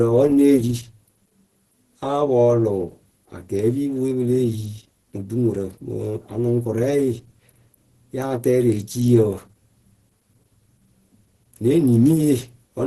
wǝ́ ŋ née ri Láa pɔɔlʊ akɛɛpipǝ we pɨ lée yi mɨ dumurǝ mɨ anʊŋkʊrɛɛye yáa tɛ rɨ eciiyǝ wǝ Ne enimiiye wǝ́